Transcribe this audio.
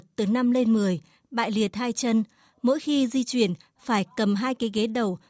từ năm lên 10, bại liệt hai chân, mỗi khi di chuyển phải cầm hai cái ghế đầu